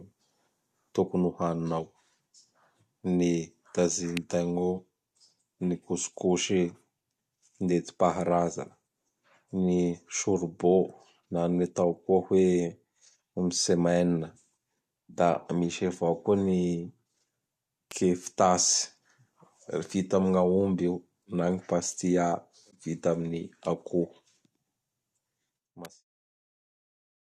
tokony ho aninao. Ny Kazidegnô, ny Hoskosy netim-paharaza, gny Sorbô na ny atao koa hoe Msemen, da misy avao koa ny Keftas vita am gn'aomby io na ny pastia vita amin'ny akoho. Matsiro aby reo.